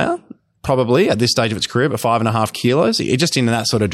probably at this stage of its career, but five and a half kilos. It, just in that sort of